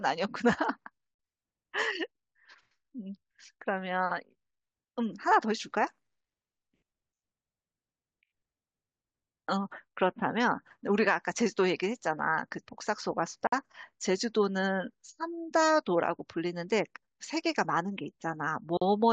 아니었구나. 음, 그러면, 음, 하나 더 해줄까? 어, 그렇다면 우리가 아까 제주도 얘기했잖아. 그 폭삭소가수다. 제주도는 삼다도라고 불리는데 세계가 많은 게 있잖아. 뭐뭐였는지